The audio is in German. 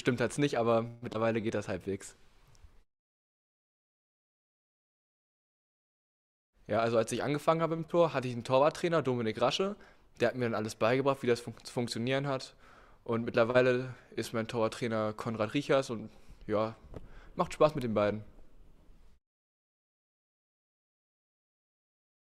Gestimmt hat es nicht, aber mittlerweile geht das halbwegs. Ja, also als ich angefangen habe im Tor, hatte ich einen Torwarttrainer, Dominik Rasche. Der hat mir dann alles beigebracht, wie das fun zu funktionieren hat. Und mittlerweile ist mein Torwarttrainer Konrad Riechers und ja, macht Spaß mit den beiden.